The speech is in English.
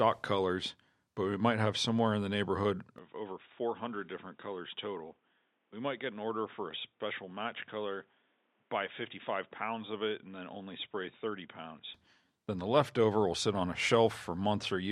stock colors, but we might have somewhere in the neighborhood of over 400 different colors total. We might get an order for a special match color, buy 55 pounds of it, and then only spray 30 pounds. Then the leftover will sit on a shelf for months or